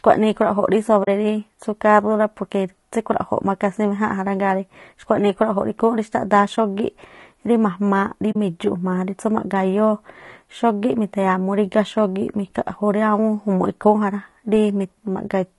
xkhua̱nii ikhruaꞌjo̱ꞌ rí sobre rí xú karú rá porque rí tsikhruaꞌjo̱ má kasí méjánꞌ ja rá. Ngaa̱ xkuaꞌnii ikhruaꞌjo̱ꞌ rí ikhúún rí xtaꞌdáá xógíꞌ rí ma̱jmaaꞌ rí mi̱dxu̱ jma̱a rí tsú ma̱ꞌgaayóó, xógíꞌ mi̱tha̱ya̱a mú rigá xógí mikhaꞌju rí awúún iju̱mu̱ꞌ ju̱mu̱ꞌ ikhúún ja rá, rí ma̱ꞌgañáa̱ꞌ